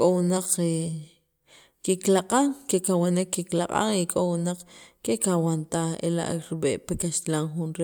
k'o wunaq kiklaq'an kikawnek kiklaq'an y k'o wunaq kekawan taj ela' rib'e' pi kaxtilan jun